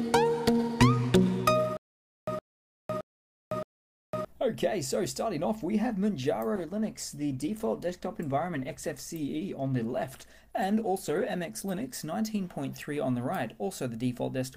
Okay, so starting off, we have Manjaro Linux, the default desktop environment XFCE on the left, and also MX Linux 19.3 on the right, also the default desktop